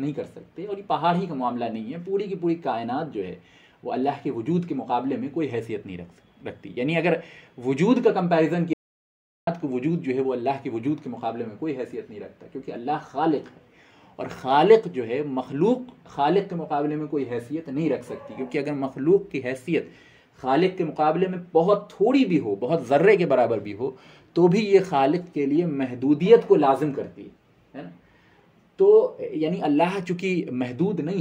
नहीं कर सकते और ये पहाड़ ही का मामला नहीं है पूरी की पूरी कायनात जो है वो अल्लाह के वजूद के मुकाबले में कोई हैसियत नहीं रख रखती यानी अगर वजूद का कंपैरिजन किया का वजूद जो है वो अल्लाह के वजूद के मुकाबले में कोई हैसियत नहीं रखता क्योंकि अल्लाह खालिक है और खालिक जो है मखलूक खालिक के मुकाबले में कोई हैसियत नहीं रख सकती क्योंकि अगर मखलूक की हैसियत खालिक के मुकाबले में बहुत थोड़ी भी हो बहुत ज़र्रे के बराबर भी हो तो भी ये खालिक के लिए महदूदियत को लाजम करती है है ना तो यानी अल्लाह चूँकि महदूद नहीं